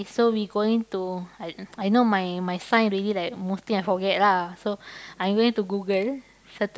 so we going to I I know my my science already like most thing I forget lah so I going to Google certain